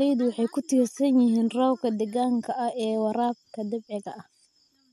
waxay ku tiirsan yihiin roobka deegaanka ee waraabka dabiiciga ah.